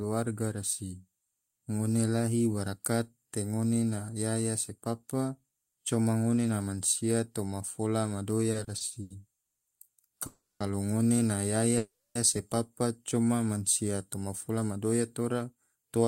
keluarga rasi, ngone lahi barakat te ngone na yaya se papa, coma ngone na mansia toma fola madoya rasi, kalo ngone na yaya se papa coma mansia toma fola madoya tora toa